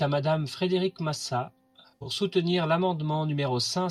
à Madame Frédérique Massat, pour soutenir l’amendement numéro cinq